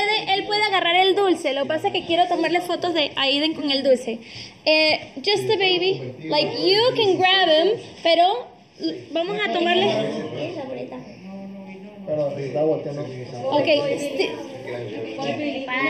puede, él puede agarrar el dulce. Lo que pasa es que quiero tomarle fotos de Aiden con el dulce. Eh, just the baby, like you can grab him, pero vamos a tomarle. Pero está volteando. Ok. Este- Una